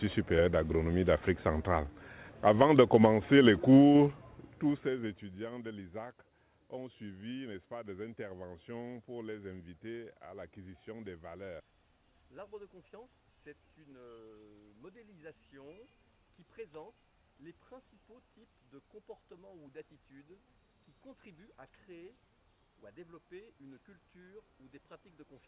supérieur d'agronomie d'Afrique centrale. Avant de commencer les cours, tous ces étudiants de l'ISAC ont suivi, n'est-ce pas, des interventions pour les inviter à l'acquisition des valeurs. L'arbre de confiance, c'est une euh, modélisation qui présente les principaux types de comportements ou d'attitudes qui contribuent à créer ou à développer une culture ou des pratiques de